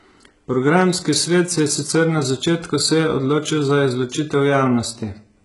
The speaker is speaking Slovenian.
Programski svet se je sicer na začetku seje odločil za izločitev javnosti.